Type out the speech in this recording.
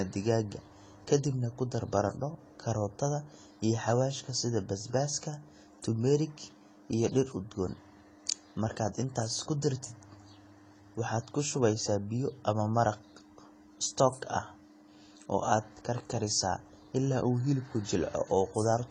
digaagga, ka dibna ku dar baradho, karootada iyo xawaashka sida basbaaska, turmerik, iyo dhir udgoon. Markaad intaas isku dartid, waxaad ku shubaysaa biyo ama maraq stock ah, oo aad karkarisaa ilaa uu hilibku jilco oo khudaartu